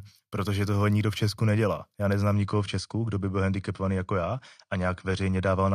protože toho nikdo v Česku nedělá. Já neznám nikoho v Česku, kdo by byl handicapovaný jako já a nějak veřejně dával